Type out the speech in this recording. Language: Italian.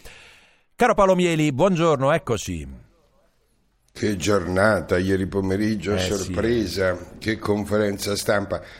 Caro Paolo Mieli, buongiorno, eccoci. Che giornata ieri pomeriggio, eh, sorpresa, sì. che conferenza stampa.